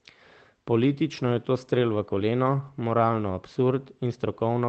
Politično je to strel v koleno, moralno absurd in strokovno